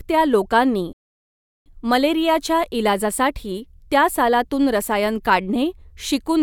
त्या लोकांनी मलेरियाच्या इलाजासाठी त्या सालातून रसायन काढणे शीकून